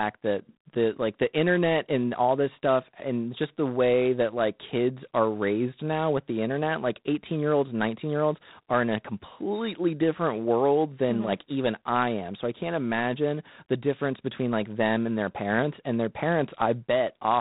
fact that the like the internet and all this stuff and just the way that like kids are raised now with the internet like 18 year olds 19 year olds are in a completely different world than mm-hmm. like even i am so i can't imagine the difference between like them and their parents and their parents i bet